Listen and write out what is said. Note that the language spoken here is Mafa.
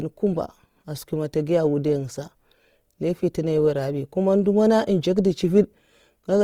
kumba askwi man ntè giyya èn'nwudain nga sa laifi nta nènga awurinyè bi kuman ndo man njèkda ncivèd sa